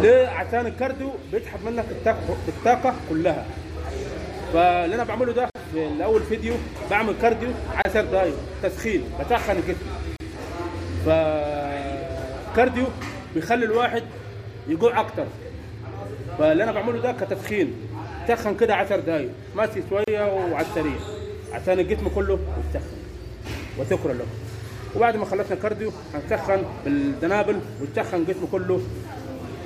ليه عشان الكارديو بيسحب منك الطاقه كلها فاللي انا بعمله ده في الاول فيديو بعمل كارديو 10 دقايق تسخين بسخن جسمي فالكارديو بيخلي الواحد يجوع اكتر فاللي انا بعمله ده كتسخين تخن كده 10 دقايق ماشي شويه وعلى السريع عشان الجسم كله يتسخن وشكرا لكم وبعد ما خلصنا كارديو هنسخن بالدنابل وتسخن الجسم كله